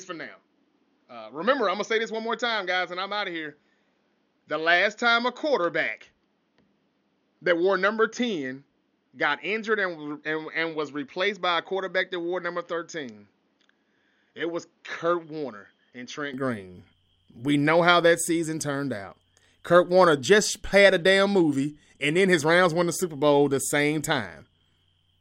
for now. Uh, remember, I'm gonna say this one more time, guys, and I'm out of here. The last time a quarterback that wore number 10 got injured and, and, and was replaced by a quarterback that wore number 13, it was Kurt Warner and Trent Green. We know how that season turned out. Kurt Warner just had a damn movie, and then his rounds won the Super Bowl the same time.